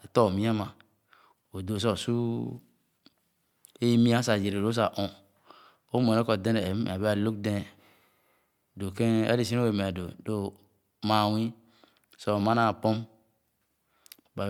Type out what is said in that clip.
tormü amà, o'dóó sah o'su i'mia sah yere lōō sah ɔn r'mue nee kɔ deǹe éé'm mea bēē a'toz dēēn. dōō lēn a'li si lōō bēē mea dó, ló o'maa nwü sah o'mà naa pōm, ba